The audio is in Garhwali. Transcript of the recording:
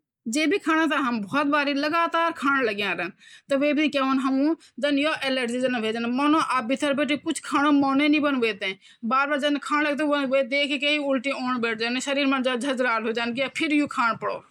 जन आम तौर म देखूँन हम त की ईब जू साल मा जन क़ददू छिन ई हमौर लौकी छिन हमा करेला छिन हमा जू गोभी छिन सब भिंडी छिन यू हमारा क्वे क्वे मेहनू मा मिलेंद अर आज कल त ग्रीनहाउस जू च सभी जगह मिलेला पर वन त यू कभी - कभी मिलन